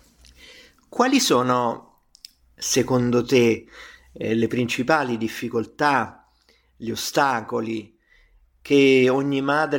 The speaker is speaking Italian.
Quali sono, secondo te, eh, le principali difficoltà, gli ostacoli che ogni